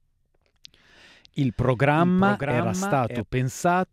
Il programma era stato pensato